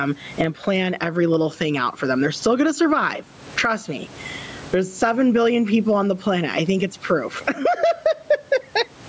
and plan every little thing out for them. They're still going to survive. Trust me. There's 7 billion people on the planet. I think it's proof.